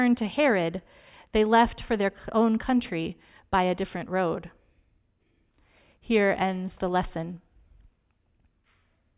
to Herod, they left for their own country by a different road. Here ends the lesson.